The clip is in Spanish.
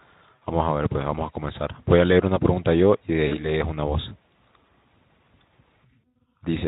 Vamos a ver, pues vamos a comenzar. Voy a leer una pregunta yo y de ahí lees una voz. Dice,